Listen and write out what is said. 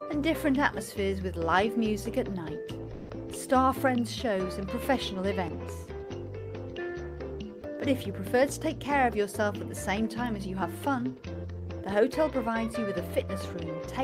and different atmospheres with live music at night, star friends shows and professional events. But if you prefer to take care of yourself at the same time as you have fun, the hotel provides you with a fitness room,